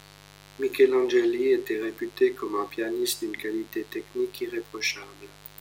Michelangeli était réputé comme un pianiste d'une qualité technique irréprochable.